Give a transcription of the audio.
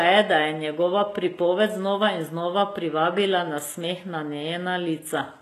je, da je njegova pripoved znova in znova privabila nasmeh na njena lica.